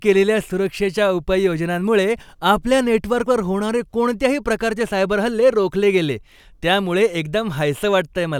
केलेल्या सुरक्षेच्या उपाययोजनांमुळे आपल्या नेटवर्कवर होणारे कोणत्याही प्रकारचे सायबर हल्ले रोखले गेले, त्यामुळे एकदम हायसं वाटतंय